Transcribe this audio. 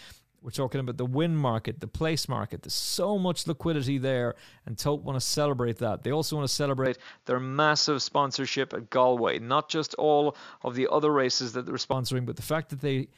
we're talking about the win market, the place market. There's so much liquidity there, and Tote want to celebrate that. They also want to celebrate their massive sponsorship at Galway, not just all of the other races that they're sponsoring, but the fact that they